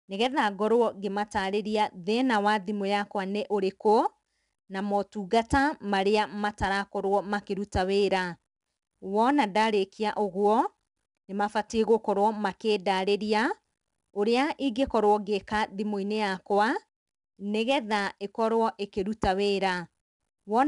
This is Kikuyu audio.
nĩ getha ngorwo ngĩmatarĩria thĩna wa thimũ yakwa nĩ ũrĩkũ, na motungata marĩa matarakorwo makĩruta wĩra, wona ndarĩkia ũguo, nĩ mabatiĩ gũkorwo makĩndarĩria, ũrĩa ingĩkorwo ngĩka thimũ-inĩ yakwa, nĩgetha ĩkorwo ĩkĩruta wĩra, wona